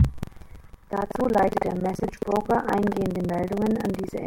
Dazu leitet der Message Broker eingehende Meldungen an diese